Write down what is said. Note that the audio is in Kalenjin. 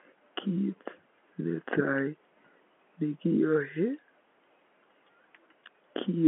Kiit netai nekiyoe